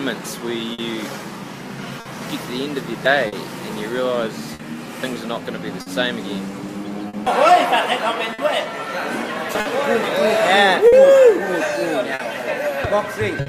moments where you get to the end of your day and you realise things are not going to be the same again. Yeah. Boxing.